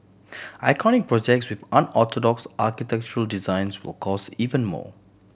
iconic projects with unorthodox architectural designs will cost even more